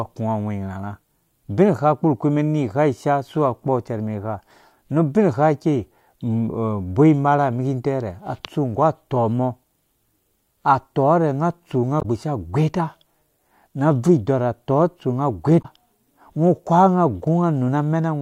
a kuwa ungo irharha ubingha ukpurkpi umɛn iki ni ighaa isha si wea ukpɔ cɛrɛ umɛn igha nu ubingha ikɛi uboi imerha mi ki indeyiwa rɛ atsu nggu atɔɔ mɔ atɔɔ rɛ unga atsu unga gbisha agweta na abvurh idɔɔrha atɔɔ unga atsu unga agweta ungo whwe unga ugu unga anu na amɛnango